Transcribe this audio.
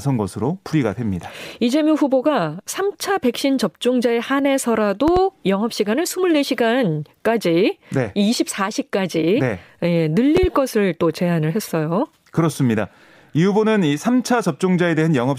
나선 것으로 풀이가 됩니다. 이재명 후보가 3차 백신 접종자에 한해서라도 영업시간을 24시간까지 네. 24시까지 네. 예, 늘릴 것을 또 제안을 했어요. 그렇습니다. 이 후보는 이 3차 접종자에 대한